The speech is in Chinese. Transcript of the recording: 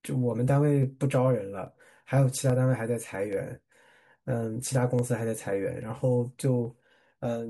就我们单位不招人了，还有其他单位还在裁员，嗯，其他公司还在裁员，然后就嗯，